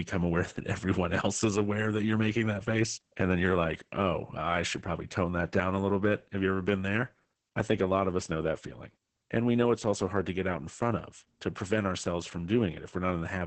become aware that everyone else is aware that you're making that face. And then you're like, oh, I should probably tone that down a little bit. Have you ever been there? I think a lot of us know that feeling. And we know it's also hard to get out in front of, to prevent ourselves from doing it if we're not in the habit